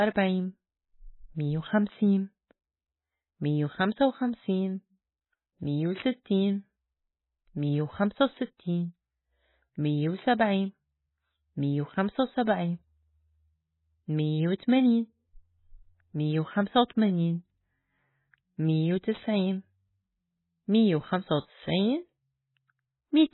وأربعين، ميّة وخمسين، ميّة وخمسة وخمسين، ميّة وستّين، ميّة وخمسة وستّين، ميّة وسبعين، ميّة وخمسة وسبعين، ميّة وتمانين، ميّة وخمسة وتمانين، ميّة وتسعين، ميّة وخمسة وتسعين، ميتين.